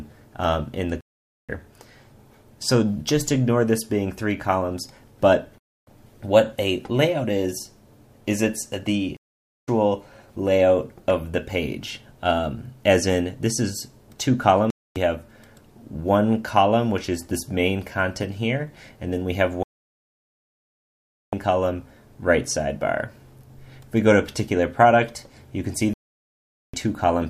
um, in the here. So just ignore this being three columns, but what a layout is is it's the actual layout of the page. Um, as in, this is two columns. have one column, which is this main content here, and then we have one column, right sidebar. If we go to a particular product, you can see two column